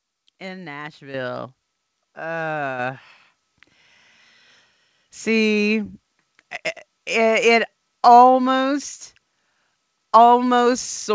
in Nashville. Uh, see, it, it almost, almost